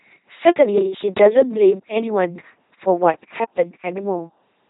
certainly he doesn't blame anyone for what happened anymore